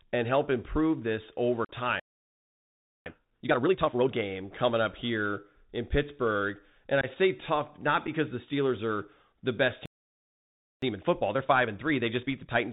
and help improve this over time. You got a really tough road game coming up here in Pittsburgh. And I say tough not because the Steelers are the best team in football. They're 5 and 3. They just beat the Titans